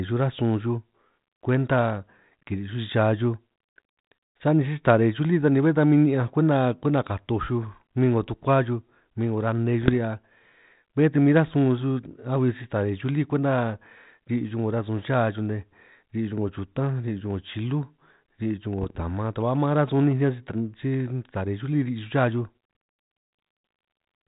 xuj rasun xuj kwenta kiri' xuj cha xuj, sani si stare xuj lí ta ni bé tan ni'ñanj kwenta kuenta katoj xuj, min 'ngo tukua xuj min 'ngo ra nne xuj, ri'hia bé ta min rasun xuj ahui si stare xuj lí kwenta ri' xuj 'ngo rasun cha xuj nej, ri' xuj 'ngo chutanj ri' xuj 'ngo chilúj, ri' xuj 'ngo taman taj ba maan rasun ninj riñan si stare xuj lí ri' xuj cha xuj.